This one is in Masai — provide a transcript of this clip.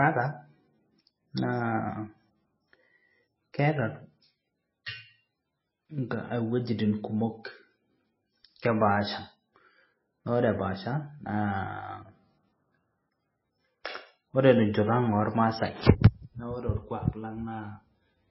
naa keeta iwuejitin kumok kepaasha naa ore epaasha naa ore tenchoto ang' ormaasae naa ore orkuak lang' naa